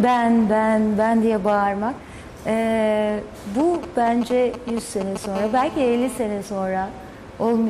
ben, ben, ben diye bağırmak. E, bu bence 100 sene sonra, belki 50 sene sonra